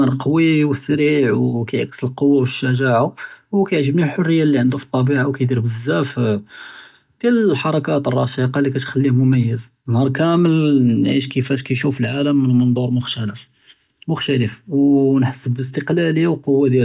קְוִי וּסְרִיע וּכַיְכְּסֶר אֶלְקֻוָּה וְאֶשְּׁגָּעָה וְכַיְגְ'מַע חְרִיַּה לִי עְנְדוּ פִּי אֶטְּבִּיעָה וְכַיְדְרֶב אֶלְזַאף דְיָאל אֶלְחְרַכַּאת אֶרְּאשְקַה לִי כַּיְתְחַלִּיה מֻמִיֵּז, נְהַאר כַּאמֶל נְעִיש כִּיפַאש כַּיְשוּף אֶלְעָאלֶם מִן מַנְטוּר מֻחְ'תַלִף וּנְחַס בִּאִסְתִקְּלַאלִיַּה וּקֻוָּה דְּיָאל